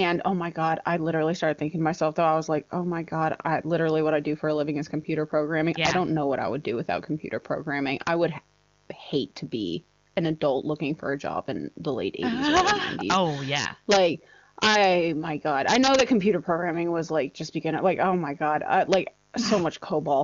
And oh my God, I literally started thinking to myself though, I was like, oh my God, I literally what I do for a living is computer programming. Yeah. I don't know what I would do without computer programming. I would hate to be an adult looking for a job in the late 80s early 90s oh yeah like i my god i know that computer programming was like just beginning like oh my god uh, like so much COBOL.